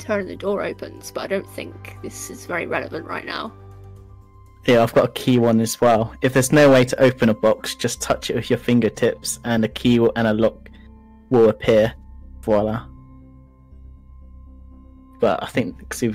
turn the door opens, but I don't think this is very relevant right now. Yeah, I've got a key one as well. If there's no way to open a box, just touch it with your fingertips and a key and a lock will appear. Voila. But I think because we've